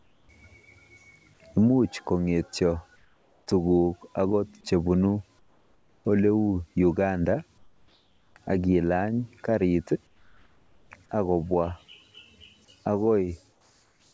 Imuch kong'etyo tuguk agot chebunu ole u Uganda ak ilany karit ak kobwa agoi